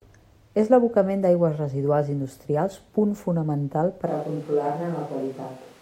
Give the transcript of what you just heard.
És l'abocament d'aigües residuals industrials punt fonamental per a controlar-ne la qualitat.